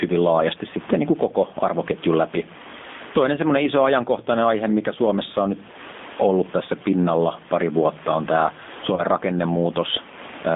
hyvin laajasti sitten niin kuin koko arvoketjun läpi. Toinen semmoinen iso ajankohtainen aihe, mikä Suomessa on nyt ollut tässä pinnalla pari vuotta, on tämä Suomen rakennemuutos –